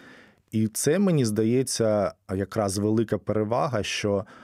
І це мені здається якраз велика перевага, що